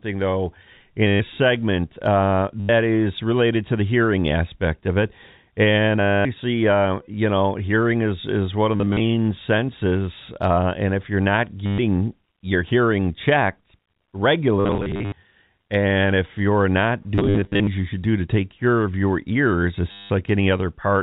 though, in this segment uh, that is related to the hearing aspect of it. And obviously, uh, you know, hearing is, is one of the main senses. Uh, and if you're not getting your hearing checked regularly, and if you're not doing the things you should do to take care of your ears, it's like any other part